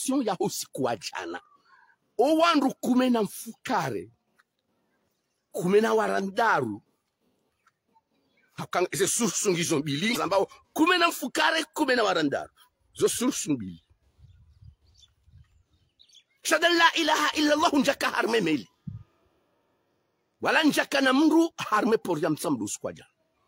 ya usiku jana owandu kume na mfukare kume na warandaru c'est sur mbilinga zambao kume na mfukare kume na warandaru zo sursu shada la ilaha illallah njaka harme meli wala njaka na mru harme por yam sam dus kwaja